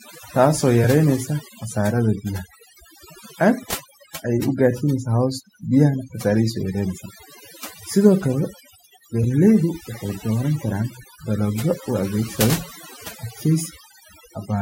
tas oo yareynesa qasaraha biyaha aad iyey ugarsineysa biyaha nah gasarihisa we yareynesa sithokale bera leydu waxee doran karan balogyo adegsadho abaraha